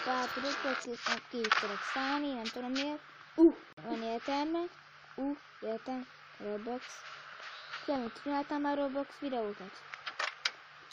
pár tudok, hogy két tudok szállni, nem tudom miért. Uh, van értelme. Uh, értem. Roblox. Tudom, csináltam már Roblox videókat?